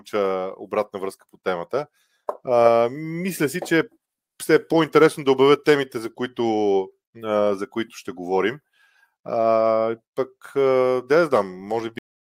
получа обратна връзка по темата. А, мисля си, че все е по-интересно да обявят темите, за които, а, за които ще говорим. А, пък, да я знам, може би...